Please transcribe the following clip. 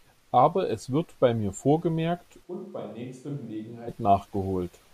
Aber es wird bei mir vorgemerkt und bei nächster Gelegenheit nachgeholt.